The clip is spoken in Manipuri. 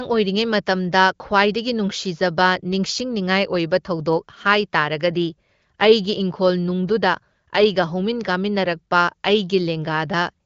ꯑꯣꯏꯔꯤꯉꯩ ꯃꯇꯝꯗ ꯈ꯭ꯋꯥꯏꯗꯒꯤ ꯅꯨꯡꯁꯤꯖꯕ ꯅꯤꯡꯁꯤꯡꯅꯤꯡꯉꯥꯏ ꯑꯣꯏꯕ ꯊꯧꯗꯣꯛ ꯍꯥꯏꯇꯥꯔꯒꯗꯤ ꯑꯩꯒꯤ ꯏꯪꯈꯣꯜꯅꯨꯡꯗꯨꯗ ꯑꯩꯒ ꯍꯧꯃꯤꯟ ꯀꯥꯃꯤꯟꯅꯔꯛꯄ ꯑꯩꯒꯤ ꯂꯦꯡꯒꯗ